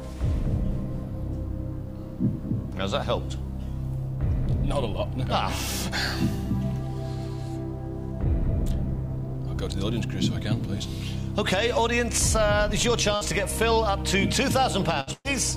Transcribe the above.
Has that helped? Not a lot, no. Ah. go to the audience, Chris, if I can, please. OK, audience, uh, it's your chance to get Phil up to £2,000, please.